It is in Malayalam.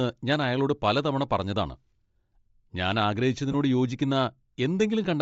ഞാൻ അയാളോട് പലതവണ പറഞ്ഞതാണ് . ഞാൻ ആഗ്രഹിച്ചതിനോട് യോജിക്കുന്ന എന്തെങ്കിലും